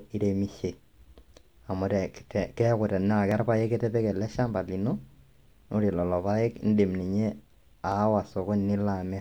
iremishe amu re te keeku tenaake irpaek itipika ele shamba lino, ore lelo paek indim ninye aawa sokoni nilo amir